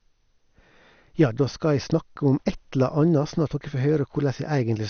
Ja, da skal jeg snakke om et eller anna, sånn at dokker får høre korleis jeg egentlig